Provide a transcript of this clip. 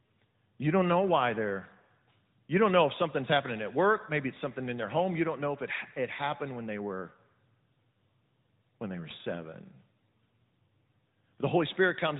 You don't know why they're, you don't know if something's happening at work, maybe it's something in their home. You don't know if it, it happened when they were when they were seven. But the Holy Spirit comes